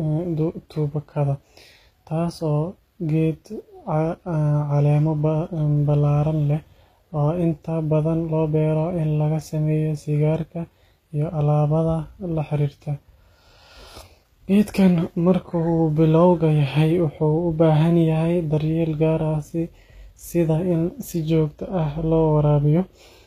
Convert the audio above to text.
tubaakada, taas oo ah geed caleemo ballaaran leh oo inta badan loo beero in laga sameeyo sigaarka iyo alaabada la xiriirta. Geedkan marka uu bilowga yahay wuxuu u baahan yahay daryeel gaar ah sida in si joogto ah loo waraabiyo,